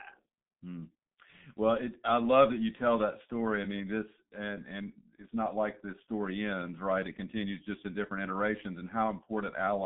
organized. Mm. Well, it, I love that you tell that story. I mean, this and and it's not like this story ends, right? It continues just in different iterations, and how important